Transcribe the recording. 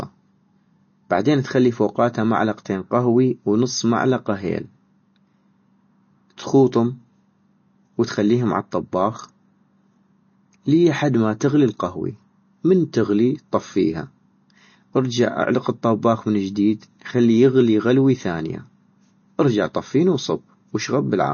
بعدين تخلي فوقاتا معلقتين قهوي ونص معلقة هيل، تخوطم، وتخليهم عالطباخ، لي حد ما تغلي القهوي، من تغلي طفيها، ارجع اعلق الطباخ من جديد خلي يغلي غلوي ثانية، ارجع طفينو وصب، واشغب